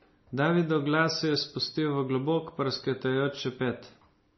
Davidov glas se je spustil v globok, prasketajoč šepet.